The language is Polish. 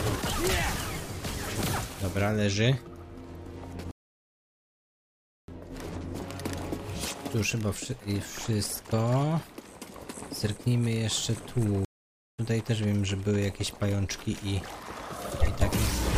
Dobra, leży. Tu już chyba wszy wszystko. Zerknijmy jeszcze tu, tutaj też wiem, że były jakieś pajączki i, i takie.